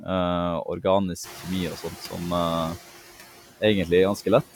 Organisk kjemi og sånn, som egentlig er ganske lett.